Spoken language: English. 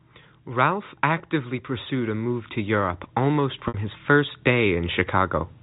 Ralph actively pursued a move to Europe almost from his first day in Chicago.